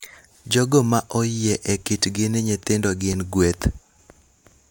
jogo ma oyie e kitgi ni nyithindo gin gueth.